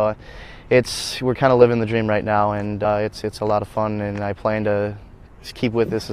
it's we're kind of living the dream right now, and uh, it's it's a lot of fun, and I plan to keep with this